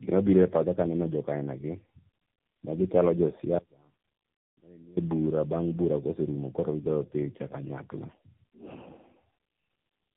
Gima biro e pacha kaneno jok aina gi, magichalo josiasa bura, bang' bura koserumo koro gigoyo picha kanyakla.